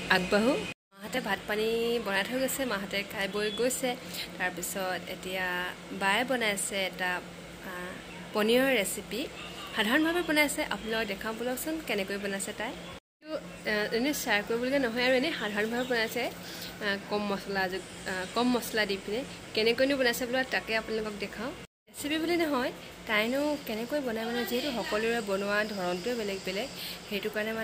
আগবাঢ়োঁ মাহঁতে ভাত পানী বনাই থৈ গৈছে মাহঁতে খাই বৈ গৈছে তাৰপিছত এতিয়া বায়ে বনাইছে এটা পনীৰৰ ৰেচিপি সাধাৰণভাৱে বনাইছে আপোনালোকক দেখাওঁ বোলকচোন কেনেকৈ বনাইছে তাই এনেই শ্বেয়াৰ কৰিবলগীয়া নহয় আৰু এনেই সাধাৰণভাৱে বনাইছে কম মছলা কম মছলা দি পিনে কেনেকৈনো বনাইছে বোলো তাকে আপোনালোকক দেখাওঁ ৰেচিপি বুলি নহয় তাইনো কেনেকৈ বনায় মানে যিহেতু সকলোৰে বনোৱা ধৰণটোৱে বেলেগ বেলেগ সেইটো কাৰণে